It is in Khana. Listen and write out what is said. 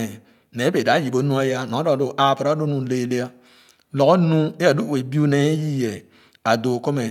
ma bee dap yip o nu aya nor nua bee a lo o aa buro a loo nli lɛɛla lorgor nu é a lu ue biu ne yu ye a doo kɔ mɛ